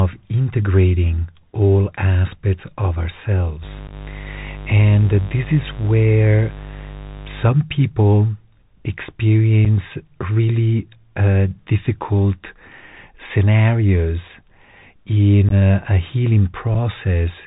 of integrating all aspects of ourselves. And this is where some people experience really uh, difficult scenarios in a, uh, a healing process,